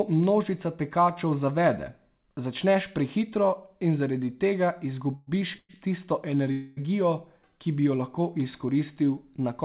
množica tekačev zavede, začneš prehitro in zaradi tega izgubiš tisto energijo, ki bi jo lahko izkoristil na